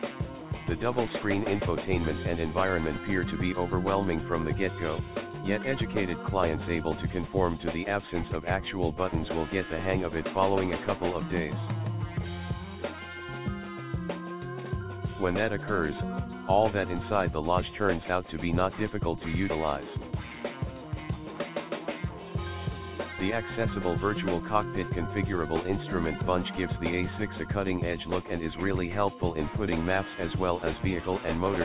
The double-screen infotainment and environment appear to be overwhelming from the get-go, yet educated clients able to conform to the absence of actual buttons will get the hang of it following a couple of days. When that occurs, all that inside the lodge turns out to be not difficult to utilize. The accessible virtual cockpit configurable instrument bunch gives the A6 a cutting-edge look and is really helpful in putting maps as well as vehicle and motor